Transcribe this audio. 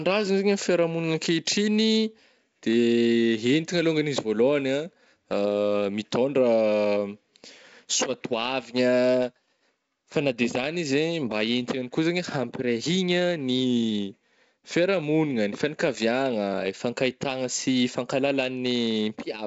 zegny amin'ny fiarahamognina ankehitrignyy dee entigna alôgnany izy voalogany ah mitôndra soatoavigna ah, fa na de zany izy, mba entigna ihagny koa zany hampiray higna ny fiarahamognina ny fiagnakaviagna, hifankahitagna sy hifankalalagn'ny mpihava.